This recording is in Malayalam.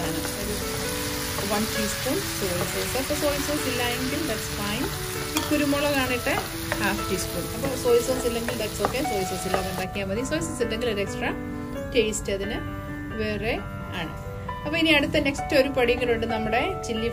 ആണ് വൺ ടീസ്പൂൺ സോയ് സോസ് അപ്പോൾ സോയ് സോസ് ഇല്ലായെങ്കിൽ ദറ്റ്സ് ഫൈൻ ഈ കുരുമുളകാണ് ഹാഫ് ടീസ്പൂൺ അപ്പോൾ സോയ് സോസ് ഇല്ലെങ്കിൽ ദറ്റ്സ് ഓക്കെ സോയ് സോസ് ഇല്ലാതെ ഉണ്ടാക്കിയാൽ മതി സോയ് സോസ് ഇല്ലെങ്കിൽ ഒരു എക്സ്ട്രാ ടേസ്റ്റ് അതിന് വേറെ ആണ് അപ്പോൾ ഇനി അടുത്ത നെക്സ്റ്റ് ഒരു പടി കൂടെ നമ്മുടെ ചില്ലി